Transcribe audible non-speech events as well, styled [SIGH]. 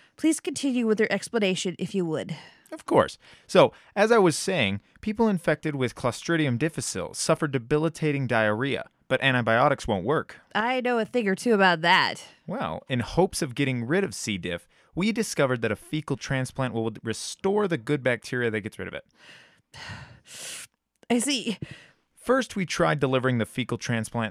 Please continue with your explanation if you would. Of course. So, as I was saying, people infected with Clostridium difficile suffer debilitating diarrhea, but antibiotics won't work. I know a thing or two about that. Well, in hopes of getting rid of C. diff, we discovered that a fecal transplant will restore the good bacteria that gets rid of it. [SIGHS] I see. First, we tried delivering the fecal transplant